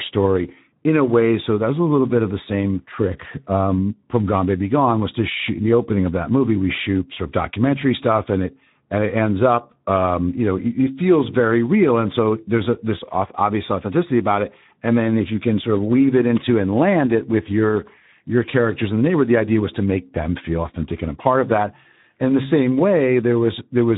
story in a way. So that was a little bit of the same trick um, from Gone Baby Gone was to shoot in the opening of that movie. We shoot sort of documentary stuff, and it and it ends up, um, you know, it, it, feels very real. And so there's a, this obvious authenticity about it. And then if you can sort of weave it into and land it with your your characters in the neighborhood, the idea was to make them feel authentic and a part of that. In the same way, there was there was